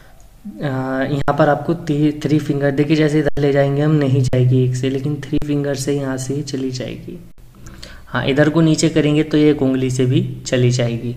यहाँ पर आपको थ्री फिंगर देखिए जैसे इधर ले जाएंगे हम नहीं जाएगी एक से लेकिन थ्री फिंगर से यहाँ से चली जाएगी हाँ इधर को नीचे करेंगे तो ये एक उंगली से भी चली जाएगी